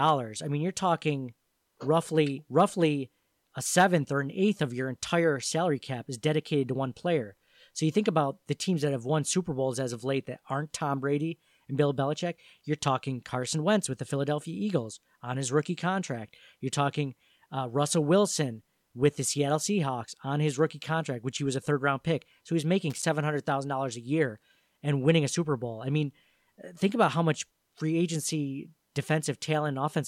dollars. I mean, you're talking roughly roughly a seventh or an eighth of your entire salary cap is dedicated to one player. So you think about the teams that have won Super Bowls as of late that aren't Tom Brady and Bill Belichick. You're talking Carson Wentz with the Philadelphia Eagles on his rookie contract. You're talking uh, Russell Wilson with the Seattle Seahawks on his rookie contract, which he was a third round pick. So he's making $700,000 a year and winning a Super Bowl. I mean, think about how much free agency defensive talent offensive